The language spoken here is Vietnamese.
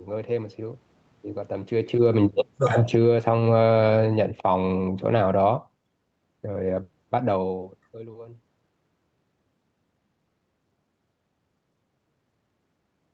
ngơi thêm một xíu. Thì vào tầm trưa trưa mình ăn trưa xong ờ, nhận phòng chỗ nào đó rồi ờ, bắt đầu chơi luôn.